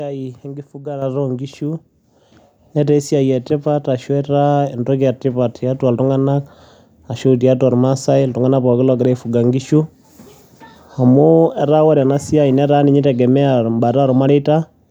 enkifugarate oo nkishu netaa esiai etipat ashu etaa entoki etipat tiatua iltunganak ashu tuatua irmaasae iltunganak pookin oogira ai fuga nkishu. amu etaa ore ena siai netaa ninye itegemea ebata oolmareita.